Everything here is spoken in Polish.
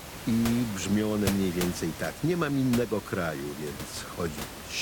i brzmią one mniej więcej tak. Nie mam innego kraju, więc choć